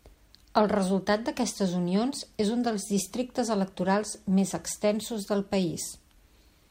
El resultat d'aquestes unions és un dels districtes electorals més extensos del país.